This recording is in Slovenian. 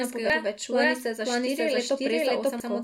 zemeljskega plina povečuje, lani se je za štiri, leto prej za osem odstotkov.